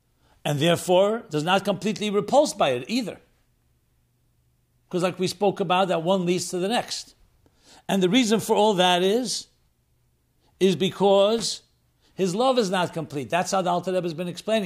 and therefore does not completely repulsed by it either. Because, like we spoke about, that one leads to the next. And the reason for all that is, is because his love is not complete. That's how the Alter Rebbe has been explaining.